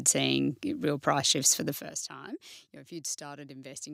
seeing real price shifts for the first time. You know, if you'd started investing for